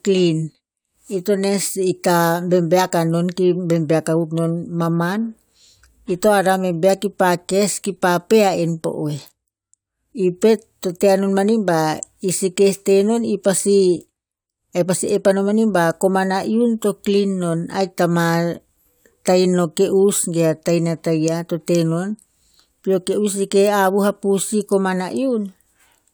kliu. I to nes ita bebeak anon ki bebeak akuk non maman, ito arah bebeak kipa kes, kipa pe a en po oeh. I pet to teh amani ba, i seke tehnon i pasi, eh pasi ep amani ba a komana iun to klin non ahik ta ma taino ino ke- us ge taina taia to ten non. Pi o ke- us seke avuh a pusi komana iun,